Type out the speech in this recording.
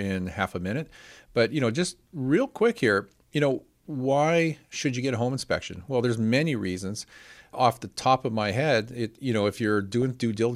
in half a minute. But, you know, just real quick here, you know, why should you get a home inspection? Well, there's many reasons off the top of my head, it you know, if you're doing due diligence